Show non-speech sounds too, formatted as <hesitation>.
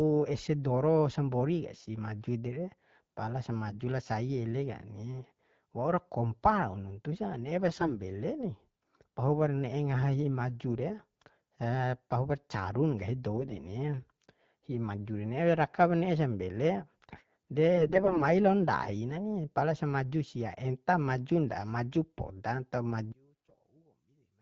ese doro sambori kesi maju ede re palas maju la sai ele kani waura kompa rau nuntu sa ne'epa sambele ni pahupar ne'e ngaha hi'i maju re <hesitation> pahupar caru nggahi dou deni hi'i maju re ne'e rakap ne'e sambele de edepa mai lon ndai nae palasa maju sia enta maju nda maju podan tau maju cou kombi de